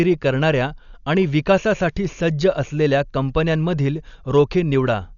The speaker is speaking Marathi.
करणाऱ्या आणि विकासासाठी सज्ज असलेल्या कंपन्यांमधील रोखे निवडा.